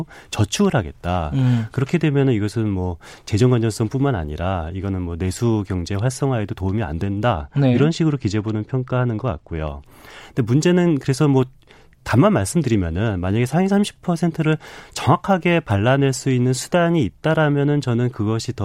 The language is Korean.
저축을 하겠다. 음. 그렇게 되면 이것은 뭐 재정 건전성뿐만 아니라 이거는 뭐 내수 경제 활성화에도 도움이 안 된다. 네. 이런 식으로 기재부는 평가하는 것 같고요. 근데 문제는 그래서 뭐 단만 말씀드리면은 만약에 상위 30%를 정확하게 발라낼 수 있는 수단이 있다라면은 저는 그것이